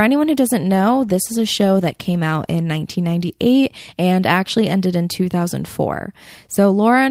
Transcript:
anyone who doesn't know, this is a show that came out in 1998 and actually ended in 2004. So, Laura and